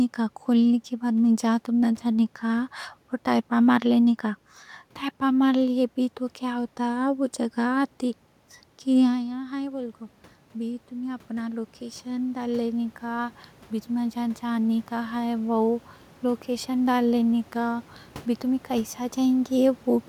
کا کھولنے کے بعد میں جہاں تم نے جانے کا وہ ٹائپا مار لینے کا ٹائپا مار لیے بھی تو کیا ہوتا، وہ جگہ آتی، یہاں ہے بول کے تمہیں اپنا لوکیشن ڈال لینے کا بھی جہاں جانے کا ہے وہ لوکیشن ڈال لینے کا بھی تمہیں کیسا جائیں گے وہ